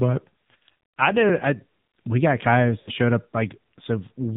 but I did, I, we got coyotes showed up like, so